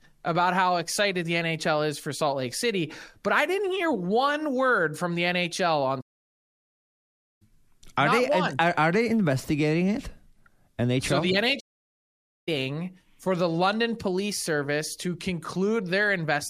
about how excited the NHL is for Salt Lake City, but I didn't hear one word from the NHL on Are Not they? Are, are they investigating it? NHL? So the NHL waiting for the London Police Service to conclude their